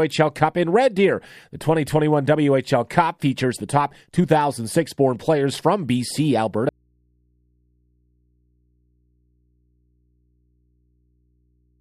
WHL Cup in Red Deer. The 2021 WHL Cup features the top 2006 born players from BC, Alberta,